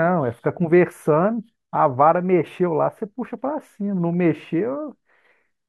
não. É ficar conversando, a vara mexeu lá, você puxa pra cima. Não mexeu,